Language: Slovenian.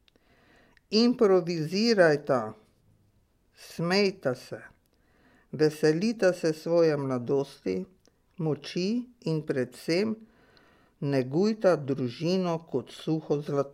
Improvizirajta, smejta se, veselita se svoje mladosti, moči in predvsem negujta družino kot suho zlato.